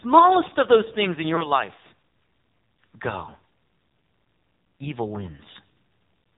smallest of those things in your life go, evil wins.